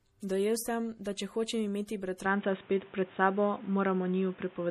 Dojel sem, da če hočem imeti bratranca spet pred sabo, moram o njiju